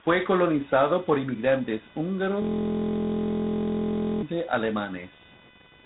Fue colonizada por inmigrantes húngaros, alemanes.